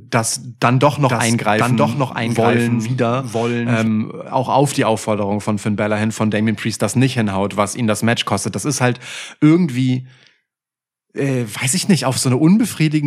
dass dann doch noch eingreifen wollen wieder, ähm, auch auf die Aufforderung von Finn Balor hin, von Damien Priest, das nicht hinhaut, was ihn das Match kostet. Das ist halt irgendwie äh, weiß ich nicht, auf so eine unbefriedigende